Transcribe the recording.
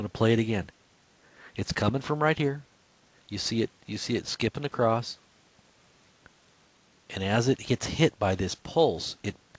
going to play it again. It's coming from right here. You see it you see it skipping across. And as it gets hit by this pulse, it